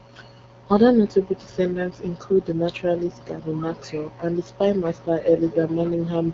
Other notable descendants include the naturalist Gavin Maxwell and the spymaster Eliza Manningham-Buller.